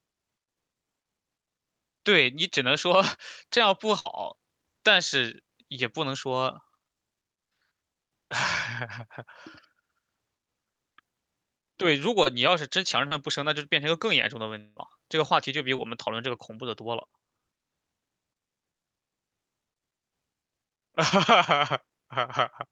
对，你只能说 这样不好，但是也不能说 对，如果你要是真强制他们不生，那就变成一个更严重的问了。这个话题就比我们讨论这个恐怖的多了。